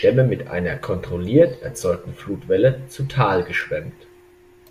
Stämme mit einer kontrolliert erzeugten Flutwelle zu Tal geschwemmt.